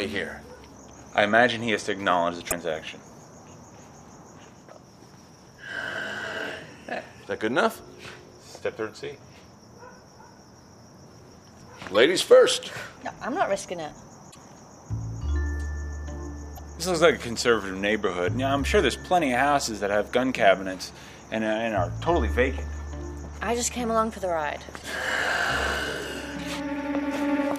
here. I imagine he has to acknowledge the transaction. Is that good enough? Step third C. Ladies first. No, I'm not risking it. This looks like a conservative neighborhood. Now, I'm sure there's plenty of houses that have gun cabinets and, uh, and are totally vacant. I just came along for the ride.